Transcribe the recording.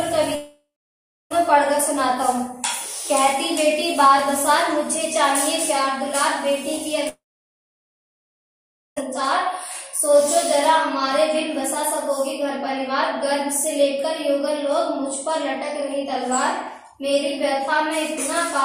ऊपर कविता तुम्हें पढ़कर सुनाता हूँ कहती बेटी बार बसार मुझे चाहिए प्यार दुलार बेटी की संचार सोचो जरा हमारे बिन बसा सकोगी घर परिवार गर्भ से लेकर युगल लोग मुझ पर लटक रही तलवार मेरी व्यथा में इतना का